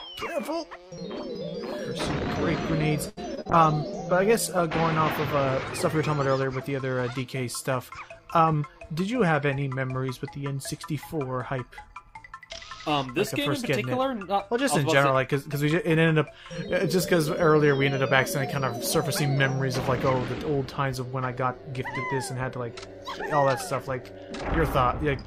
careful. There's some great grenades. Um, but I guess uh, going off of uh, stuff we were talking about earlier with the other uh, DK stuff, um, did you have any memories with the N64 hype? Um, this like game in particular, not, well, just in general, like because we it ended up uh, just because earlier we ended up accidentally kind of surfacing memories of like oh the old times of when I got gifted this and had to like all that stuff. Like your thought, like